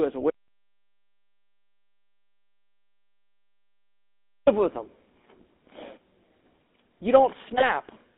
as a witness live with them. You don't snap